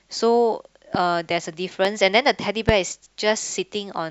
so uh there's a difference and then the Teddy Bear is just sitting on